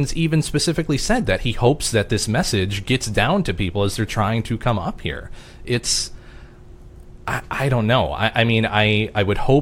even specifically said that he hopes that this message gets down to people as they're trying to come up here. It's. I, I don't know. I, I mean, I, I would hope